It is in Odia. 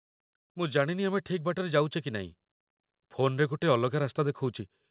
ମୁଁ ଜାଣିନି ଆମେ ଠିକ୍ ବାଟରେ ଯାଉଚେ କି ନାଇଁ । ଫୋନ୍‌ରେ ଗୋଟେ ଅଲଗା ରାସ୍ତା ଦେଖଉଚି